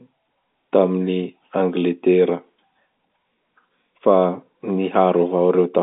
tamin'i Angletera fa niharo avao reo